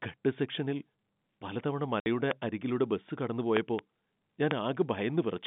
ഘട്ട് സെക്ഷനിൽ പലതവണ മലയുടെ അരികിലൂടെ ബസ് കടന്നുപോയപ്പോ ഞാൻ ആകെ ഭയന്നുവിറച്ചു.